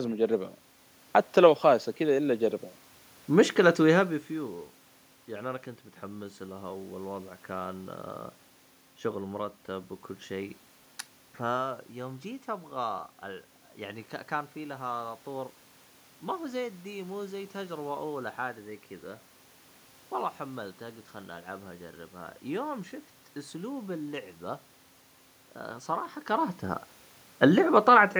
اجربها حتى لو خايسه كذا الا اجربها مشكلة وي هابي فيو يعني انا كنت متحمس لها والوضع كان آه، شغل مرتب وكل شيء فيوم جيت ابغى يعني كان في لها طور ما هو زي الدي مو زي تجربة أولى حاجة زي كذا والله حملتها قلت خلنا ألعبها أجربها يوم شفت أسلوب اللعبة آه، صراحة كرهتها اللعبة طلعت